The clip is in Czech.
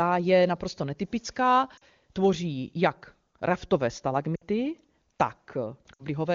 ta je naprosto netypická, tvoří jak raftové stalagmity, tak koblihové